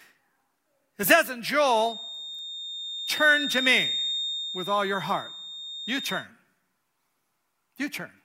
It says in Joel, turn to me with all your heart. You turn. You turn.